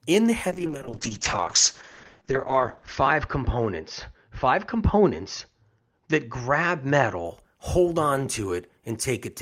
in the heavy metal detox, there are five components, five components that grab metal, hold on to it, and take it